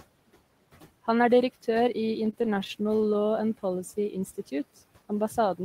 Han er direktør i "International law and policy institute", ambassadens